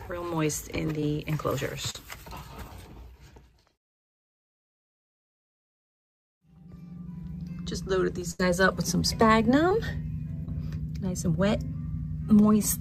real moist in the enclosures. Just loaded these guys up with some sphagnum. Nice and wet, moist,